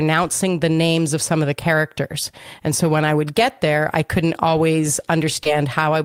pronouncing the names of some of the characters. And so when I would get there, I couldn't always understand how I